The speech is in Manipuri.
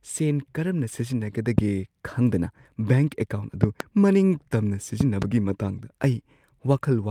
ꯁꯦꯟ ꯀꯔꯝꯅ ꯁꯤꯖꯤꯟꯅꯒꯗꯒꯦ ꯈꯪꯗꯅ ꯕꯦꯡꯛ ꯑꯦꯀꯥꯎꯟꯠ ꯑꯗꯨ ꯃꯅꯤꯡ ꯇꯝꯅ ꯁꯤꯖꯤꯟꯅꯕꯒꯤ ꯃꯇꯥꯡꯗ ꯑꯩ ꯋꯥꯈꯜ